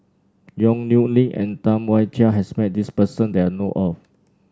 Yong Nyuk Lin and Tam Wai Jia has met this person that I know of